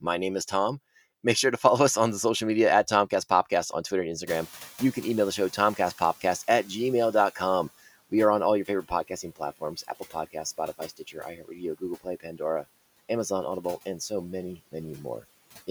My name is Tom. Make sure to follow us on the social media at Tomcast Podcast on Twitter and Instagram. You can email the show tomcastpodcast at gmail.com. We are on all your favorite podcasting platforms Apple Podcasts, Spotify, Stitcher, iHeartRadio, Google Play, Pandora, Amazon, Audible, and so many, many more